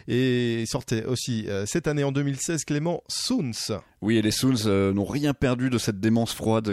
et sortaient aussi euh, cette année en 2016 Clément Soons. Oui, et les Soons n'ont rien perdu de cette démence froide